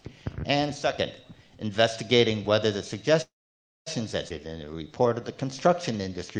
And second, investigating whether the suggestions as stated in the report of the Construction Industry